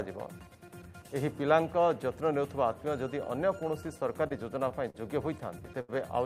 यही पिला जत्न ने आत्मीय जदि अगर सरकारी योजना योग्य होता तेज आउट